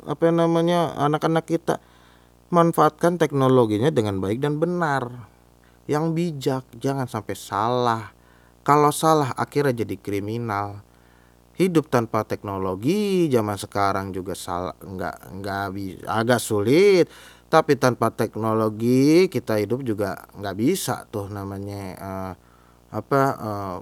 ape namanya anak-anak kita manfaatkan teknologinya dengan baik dan benar, yang bijak jangan sampai salah kalau salah akhire jadi kriminal. Hidup tanpa teknologi zaman sekarang juga salah nggak nggak bisa agak sulit tapi tanpa teknologi kita hidup juga nggak bisa tuh namanye uh apa uh